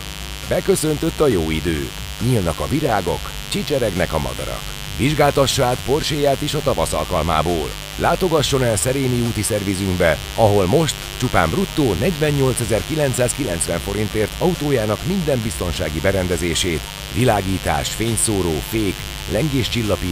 Beköszöntött a jó idő, nyílnak a virágok, csicseregnek a madarak. Vizsgáltassa át Porséját is a tavasz alkalmából. Látogasson el Szerémi úti szervizünkbe, ahol most csupán bruttó 48.990 forintért autójának minden biztonsági berendezését, világítás, fényszóró, fék, lengéscsillapító,